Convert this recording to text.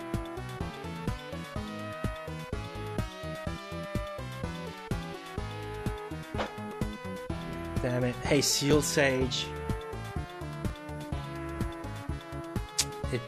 Seal Sage. It